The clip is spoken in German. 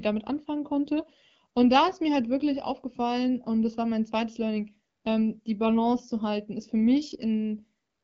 damit anfangen konnte. Und da ist mir halt wirklich aufgefallen, und das war mein zweites Learning, ähm, die Balance zu halten, ist für mich in